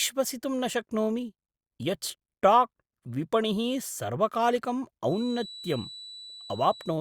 विश्वसितुं न शक्नोमि यत् स्टाक् विपणिः सर्वकालिकम् औन्नत्यम् अवाप्नोत्